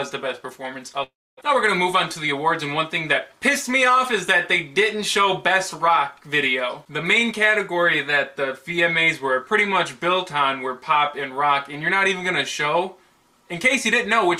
the best performance of now we're gonna move on to the awards and one thing that pissed me off is that they didn't show best rock video the main category that the vmas were pretty much built on were pop and rock and you're not even gonna show in case you didn't know, which